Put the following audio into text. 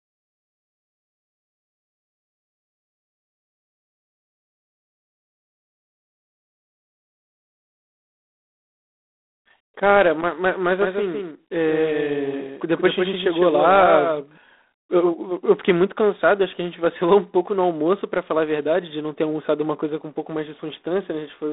Cara, ma- ma- mas, assim, é, depois que a gente chegou lá, eu, eu eu fiquei muito cansado, acho que a gente vacilou um pouco no almoço, pra falar a verdade, de não ter almoçado uma coisa com um pouco mais de substância, né? A gente foi